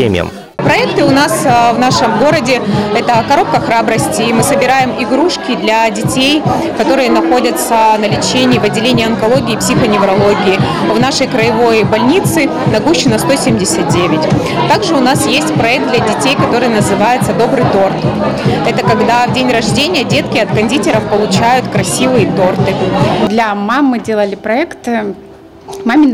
семьям. Проекты у нас а, в нашем городе – это коробка храбрости. мы собираем игрушки для детей, которые находятся на лечении в отделении онкологии и психоневрологии в нашей краевой больнице на Гущина 179. Также у нас есть проект для детей, который называется «Добрый торт». Это когда в день рождения детки от кондитеров получают красивые торты. Для мам мы делали проект э, «Мамины